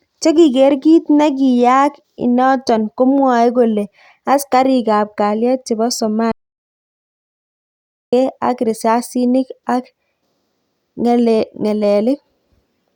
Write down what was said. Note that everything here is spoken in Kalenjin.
Chekinger kit nekiyaak inaton komwae kole askarik ap kaliet chepo Somalia ak risasinik ak ngelelik